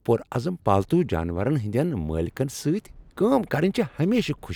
پرعزم پالتو جانورن ہنٛدٮ۪ن مٲلکن سۭتۍ کٲم کرٕنۍ چھ ہمیشہٕ